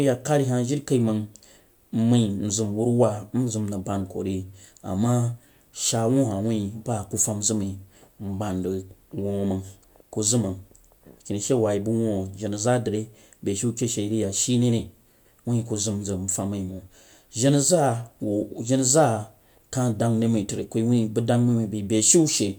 rig yah kari hah kirikai mang nmai nzam wuruwa nzam nrig ban ku re, ama shaa wuu hah ba ku fam zang mang nbanzang bang wuu ang ku zam zmang a kenu she wa yeh bang wuu jaan zaa dri beh ke shi eyh rig yah shi nai re, wuti zam zang nfam mai mzang jana zaawa jana kah kah dang dai mai tri ku wuh bang dang dai mai bai beshu she